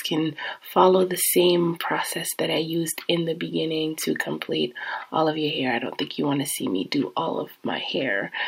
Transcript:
can follow the same process that I used in the beginning to complete all of your hair. I don't think you want to see me do all of my hair